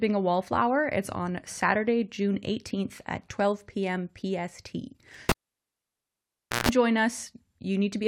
Being a Wallflower. It's on Saturday, June 18th at 12 p.m. PST. join us, you need to be